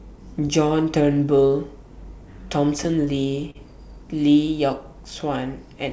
John Turnbull Thomson Lee Lee Yock Suan and